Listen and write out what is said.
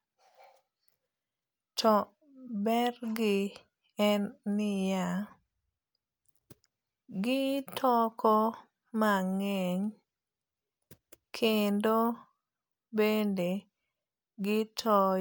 To ber gi en niya, gitoko mang'eny kendo bende gitoyo